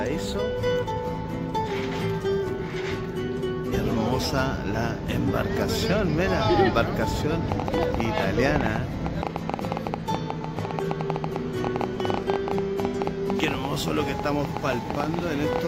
Hermosa la embarcación, mira, embarcación italiana. Qué hermoso lo que estamos palpando en